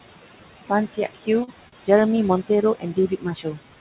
Tan Siak Kew Jeremy Monteiro and David Marshall